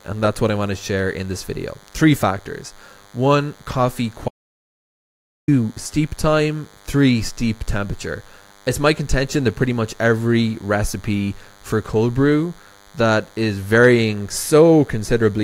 and that's what I want to share in this video. Three factors one, coffee quantity, two, steep time, three, steep temperature. It's my contention that pretty much every recipe for cold brew that is varying so considerably